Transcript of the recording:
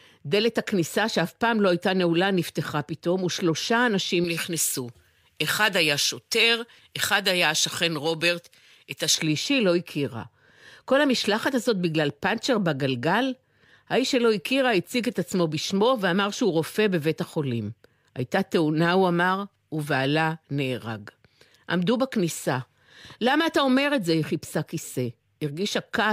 דלת הכניסה, שאף פעם לא הייתה נעולה, נפתחה פתאום, ושלושה אנשים נכנסו. אחד היה שוטר, אחד היה השכן רוברט, את השלישי לא הכירה. כל המשלחת הזאת בגלל פאנצ'ר בגלגל? האיש שלא הכירה הציג את עצמו בשמו ואמר שהוא רופא בבית החולים. הייתה תאונה, הוא אמר, ובעלה נהרג. עמדו בכניסה. למה אתה אומר את זה? היא חיפשה כיסא. הרגישה כעס